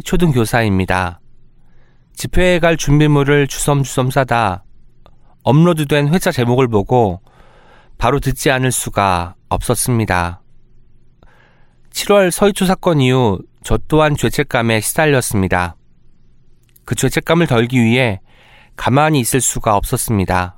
초등교사입니다. 집회에 갈 준비물을 주섬주섬 싸다 업로드된 회차 제목을 보고 바로 듣지 않을 수가 없었습니다. 7월 서희초 사건 이후 저 또한 죄책감에 시달렸습니다. 그 죄책감을 덜기 위해 가만히 있을 수가 없었습니다.